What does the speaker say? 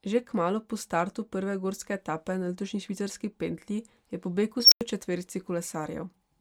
Že kmalu po startu prve gorske etape na letošnji švicarski pentlji je pobeg četverici kolesarjev.